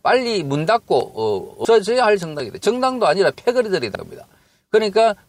빨리 문 닫고 어, 없어져야 할 정당이다. 정당도 아니라 패거리들이다 겁니다. 그러니까